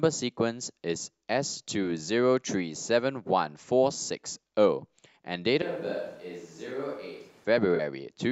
sequence is S two zero three seven one four six O and date of birth is zero eight February two